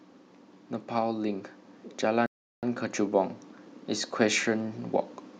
Nepal Link Jalan Kechubong and Equestrian Walk